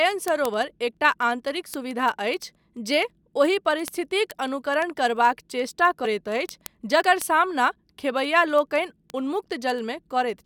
सरोवर एकटा आन्तरिक सुविधा अछि जे ओहि परिस्थितिक अनुकरण करबाक चेष्टा करैत अछि जकर सामना खेबैया लोकनि उन्मुक्त जलमे करैत